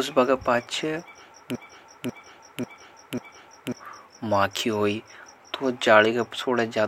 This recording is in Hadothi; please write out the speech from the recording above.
कुछ बग पाच्छे माखी होई तो वो जालीे के सोड़े